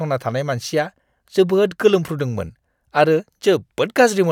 गसंना थानाय मानसिया जोबोद गोलोमफ्रुदोंमोन आरो जोबोद गाज्रि